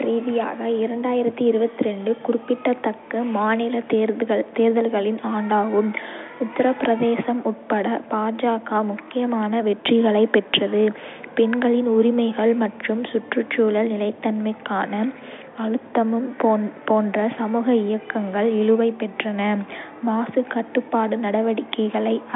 ரீதியாக, குறிப்பிடத்தக்க மாநிலத் தேர்தல்களின் ஆண்டாகும், உத்தரப் பிரதேசம் உட்பட பாஜக முக்கியமான வெற்றிகளைப் பெற்றது. பெண்களின் உரிமைகள் மற்றும் சுற்றுச்சூழல் நிலைத்தன்மைக்கான அழுத்தம் போன்ற சமூக இயக்கங்கள் இழுவைப் பெற்றன, மாசுக் கட்டுப்பாட்டு நடவடிக்கைகளை